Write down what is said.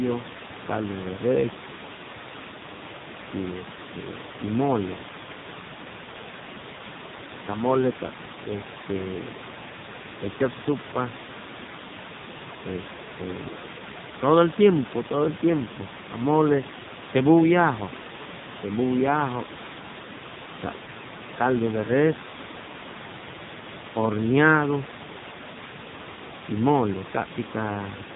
caldu de res y este mole ca mole cap este hʉy chʉcsupa todo el tiempu todo el tiempu ca mole te buyajʉ te buyajʉ cap caldu de res horniadu y mole cap pi ca